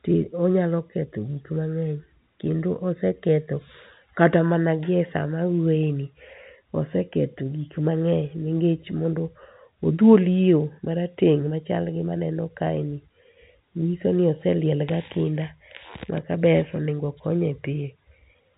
ti onyalo ketho gik mang'eny. Kendo oseketho, kata mana gi e sa ma awuoyoeni, oseketho gik mang'eny. Nikech mondo odhuli yiro marateng' machal gi ma aneno kae ni, ng'iso ni oseliel ga kinda. Ma kaber to onego okonye piyo.